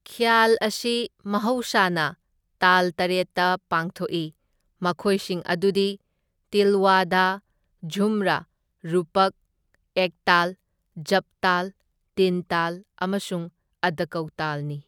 ꯈ꯭ꯌꯥꯜ ꯑꯁꯤ ꯃꯍꯧꯁꯥꯅ ꯇꯥꯜ ꯇꯔꯦꯠꯇ ꯄꯥꯡꯊꯣꯛꯏ, ꯃꯈꯣꯏꯁꯤꯡ ꯑꯗꯨꯗꯤ ꯇꯤꯜꯋꯥꯗꯥ, ꯓꯨꯝꯔꯥ, ꯔꯨꯄꯛ, ꯑꯦꯛꯇꯥꯜ, ꯓꯞꯇꯥꯜ, ꯇꯤꯟꯇꯥꯜ ꯑꯃꯁꯨꯡ ꯑꯗꯀꯧꯇꯥꯜꯅꯤ꯫